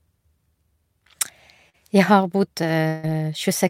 Jeg har bodd tjueseks